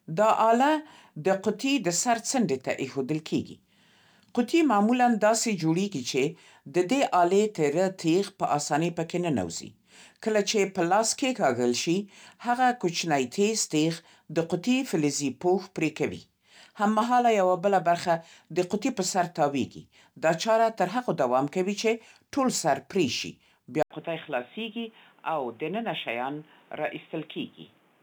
دا آله د قطي د سر څنډې ته ایښوول کېږي. قطي معمولاً داسې جوړېږي چې د دې آلې تېره تېغ په آسانۍ پکې ننوزي. کله چې په لاس کېکاږل شي، هغه کوچنی تیز تیغ د قطي فلزي پوښ پرې کوي. هم‌مهاله، یوه بله برخه د قطي په سر تاوېږي. دا چاره تر هغو دوام کوي چې ټول سر پرې شي. بیا قطي خلاصېږي، او دننه شیان راایستل کېدای شي.